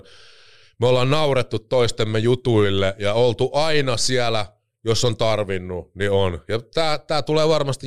me ollaan naurettu toistemme jutuille ja oltu aina siellä, jos on tarvinnut, niin on. Ja tämä tää tulee varmasti